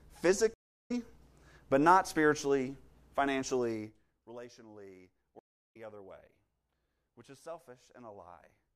physically, but not spiritually, financially, relationally, or other way, which is selfish and a lie.